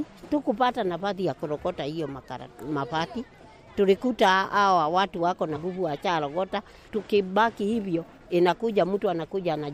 tukupata nafasi ya kurokota hiyo mabati tulikuta hawa watu wako na nguvu wacharogota. Tukibaki hivyo, inakuja mtu anakuja